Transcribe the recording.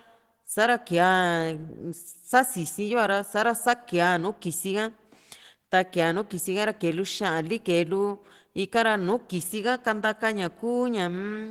sara kee´a sasisiyo a ´ra sa kee´a nu kisi a ta kea nu kisi ha´ra kee lu xa´an li kee lu ika´ra nùù kisi ha kantaka ña kuu ñaa-m